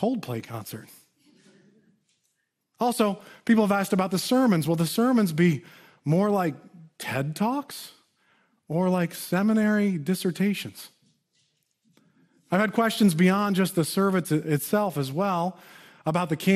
Coldplay concert? Also, people have asked about the sermons. Will the sermons be more like TED Talks or like seminary dissertations? I've had questions beyond just the service itself as well about the